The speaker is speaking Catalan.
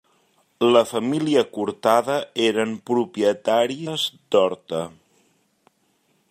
La família Cortada eren propietaris terres d'Horta.